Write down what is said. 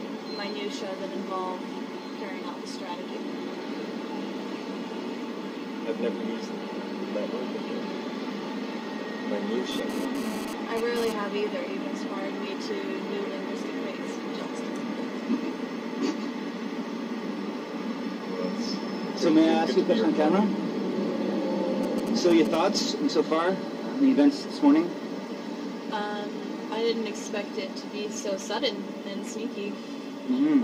minutia that involve carrying out the strategy. I've never used that word before. Minutia. I rarely have either. You've inspired me to new So may I ask you a question on camera? So your thoughts so far on the events this morning? Um, I didn't expect it to be so sudden and sneaky. Mm-hmm.